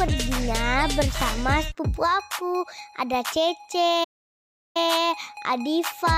perginya bersama sepupu aku. Ada Cece, Adiva,